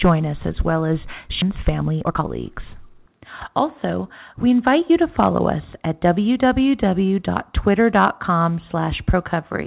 join us as well as share friends, family, or colleagues. Also, we invite you to follow us at www.twitter.com slash procovery,